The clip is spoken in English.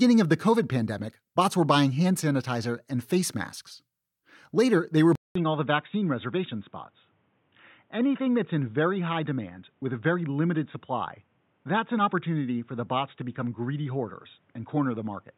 beginning of the COVID pandemic, bots were buying hand sanitizer and face masks. Later, they were booking all the vaccine reservation spots. Anything that's in very high demand with a very limited supply, that's an opportunity for the bots to become greedy hoarders and corner the market.